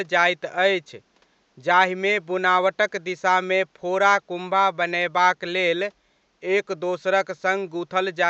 जाइत अछि, जाहिमे बुनावटक दिशामे फोड़ा कुम्भा बनयबाक लेल एक दोसरक सङ्ग गुथल